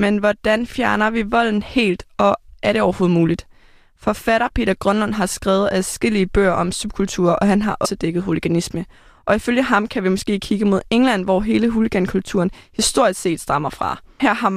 Men hvordan fjerner vi volden helt, og er det overhovedet muligt? Forfatter Peter Grønlund har skrevet adskillige bøger om subkulturer, og han har også dækket huliganisme. Og ifølge ham kan vi måske kigge mod England, hvor hele huligankulturen historisk set stammer fra. Her har